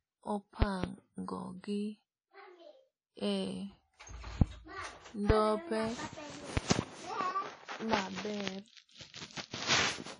opango gi e ndope maber